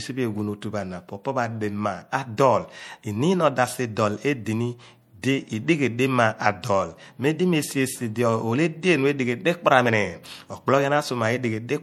siphe eghuun otu pho ana po opo pho a dima adool orh iniin odoh asidool edini di idighi dima adool memdi me sieside olhe edien pho edighi dikprami nieen okpologhian asuma edighi